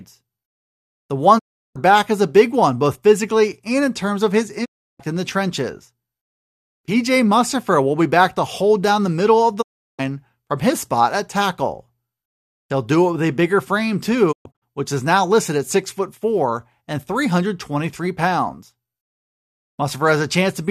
The one back is a big one, both physically and in terms of his impact in the trenches. PJ Mustipher will be back to hold down the middle of the line from his spot at tackle. he will do it with a bigger frame too, which is now listed at 6 foot 4 and 323 pounds. Mustipher has a chance to be